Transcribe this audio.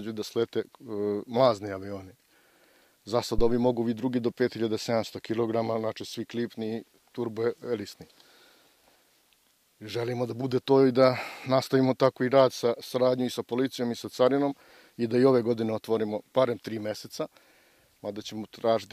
da slete uh, mlazni avioni. Za sad ovi mogu vi drugi do 5700 kg, znači svi klipni i turbo elisni. Želimo da bude to i da nastavimo tako i rad sa saradnju i sa policijom i sa carinom i da i ove godine otvorimo parem tri meseca, mada ćemo tražiti